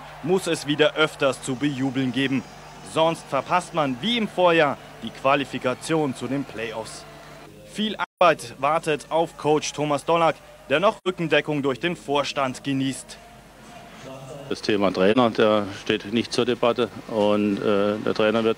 muss es wieder öfters zu bejubeln geben. Sonst verpasst man wie im Vorjahr die Qualifikation zu den Playoffs. Viel Arbeit wartet auf Coach Thomas Dollack, der noch Rückendeckung durch den Vorstand genießt. Das Thema Trainer, der steht nicht zur Debatte. Und äh, der Trainer wird